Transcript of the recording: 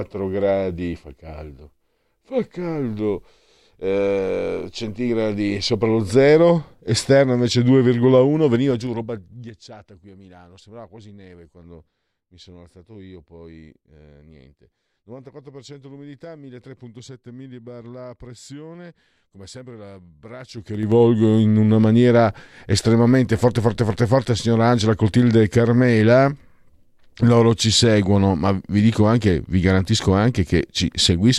gradi, fa caldo, fa caldo, eh, centigradi sopra lo zero, esterna invece 2,1, veniva giù roba ghiacciata qui a Milano, sembrava quasi neve quando mi sono alzato io, poi eh, niente. 94% l'umidità, 1003.7 millibar la pressione, come sempre l'abbraccio che rivolgo in una maniera estremamente forte, forte, forte, forte a signora Angela Coltilde e Carmela. Loro ci seguono, ma vi dico anche, vi garantisco anche che ci seguiscono